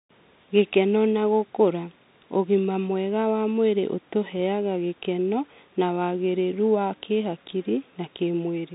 Gĩkeno na gũkũra: ũgima mwega wa mwĩrĩ ũtũheaga gĩkeno na wagĩrĩru wa kĩhakiri na kĩmwĩrĩ.